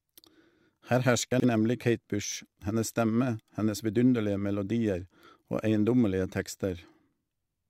Her hersker nemlig Kate Bush, hennes stemme, hennes vidunderlige melodier og eiendommelige tekster.